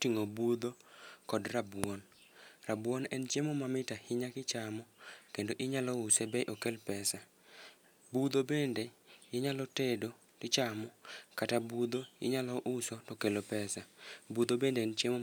koting'o budho kod rabuon, rabuon en chiemo ma mit ahinya kichamo kendo inyalo use be okel pesa. Budho bende inyalo tedo tichamo, kata budho inyalo uso tokelo pesa. Budho bende en chiemo